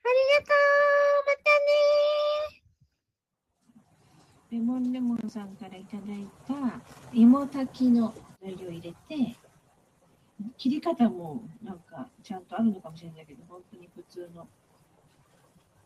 がとうまたねレモンレモンさんから頂いた芋炊きの材料入れて切り方もなんかちゃんとあるのかもしれないけど本当に普通の